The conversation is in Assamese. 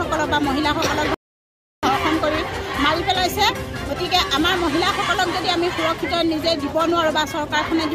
পেলাই মহিলাসকলক ধৰ্ষণ কৰি মাৰি পেলাইছে গতিকে আমাৰ মহিলাসকলক যদি আমি সুৰক্ষিত নিজে দিব নোৱাৰোঁ বা চৰকাৰখনে